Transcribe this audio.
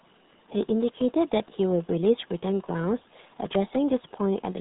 he indicated that he would release written grounds addressing this point at A